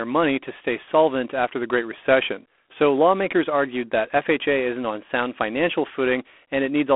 money to stay solvent after the Great Recession. So lawmakers argued that FHA isn't on sound financial footing and it needs all